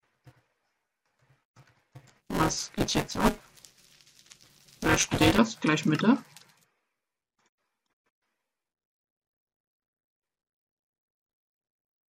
Was geht jetzt ab? Wer steht das? Gleich Mitte.